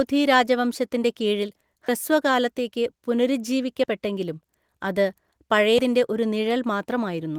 ലോധി രാജവംശത്തിൻ്റെ കീഴിൽ ഹ്രസ്വകാലത്തേക്ക് പുനരുജ്ജീവിക്കപ്പെട്ടെങ്കിലും, അത് പഴയതിൻ്റെ ഒരു നിഴൽ മാത്രമായിരുന്നു.